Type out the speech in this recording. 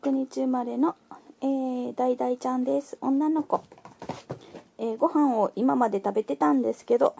日生まれの、えー、だいだいちゃんです。女の子。えー、ご飯を今まで食べてたんですけど、